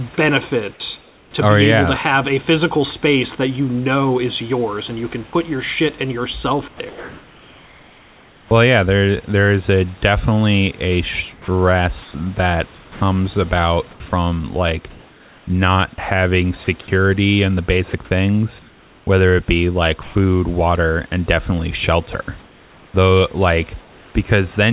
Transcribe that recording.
benefit to oh, be yeah. able to have a physical space that you know is yours and you can put your shit and yourself there. Well, yeah, there there is a definitely a stress that comes about from like not having security and the basic things, whether it be like food, water, and definitely shelter. Though like because then